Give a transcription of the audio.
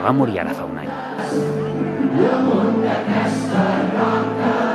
va morir ara fa un any.